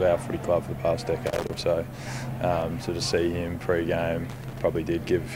our footy club for the past decade or so. Um, so to see him pre-game probably did give a